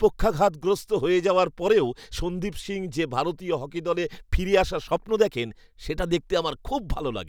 পক্ষাঘাতগ্রস্ত হয়ে যাওয়ার পরেও সন্দীপ সিং যে ভারতীয় হকি দলে ফিরে আসার স্বপ্ন দেখেন সেটা দেখতে আমার খুব ভালো লাগে।